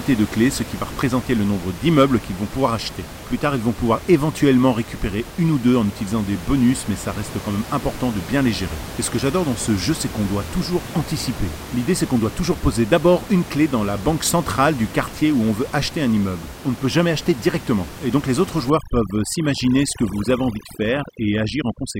de clés, ce qui va représenter le nombre d'immeubles qu'ils vont pouvoir acheter. Plus tard, ils vont pouvoir éventuellement récupérer une ou deux en utilisant des bonus, mais ça reste quand même important de bien les gérer. Et ce que j'adore dans ce jeu, c'est qu'on doit toujours anticiper. L'idée, c'est qu'on doit toujours poser d'abord une clé dans la banque centrale du quartier où on veut acheter un immeuble. On ne peut jamais acheter directement. Et donc les autres joueurs peuvent s'imaginer ce que vous avez envie de faire et agir en